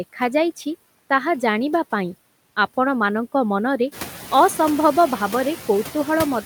ଲେଖାଯାଇଛି, ତାହା ଜାଣିବା ପାଇଁ, ଆପଣମାନଙ୍କ ମନରେ ଅସମ୍ଭବ ଭାବରେ କୌତୂହଳ